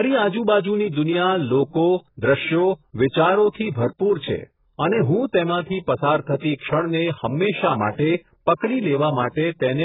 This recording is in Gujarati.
મારી આજુબાજુની દુનિયા લોકો, દ્રશ્યો, વિચારોથી ભરપૂર છે અને હું તેમાંથી પસાર થતી ક્ષણને હંમેશાં માટે, પકડી લેવા માટે તેને